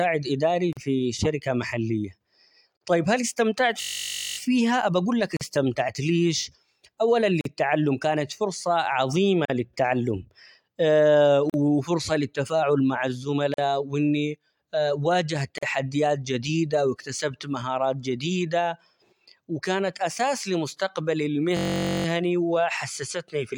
إداري في شركة محلية ،طيب هل استمتعت فيها؟ أبي أقول لك استمتعت ليش؟ أولًا للتعلم ،كانت فرصة عظيمة للتعلم وفرصة للتفاعل مع الزملاء وإني واجهت تحديات جديدة ،واكتسبت مهارات جديدة ،وكانت أساس لمستقبلي المهني وحسستني في